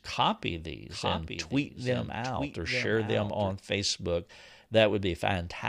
copy these and tweet them out or share them on Facebook. That would be fantastic